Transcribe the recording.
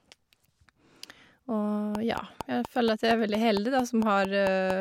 Og, ja, jeg føler at jeg er veldig heldig, da, som har